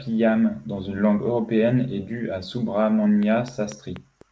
dans une langue européenne est due à Subrahmanya Sastri.